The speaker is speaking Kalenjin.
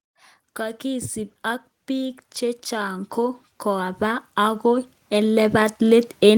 Kakisip ak pik chechok ko kapa ogon elepa let en